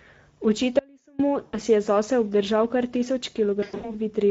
Očitali mu, si je zase obdržal kar tisoč kilogramov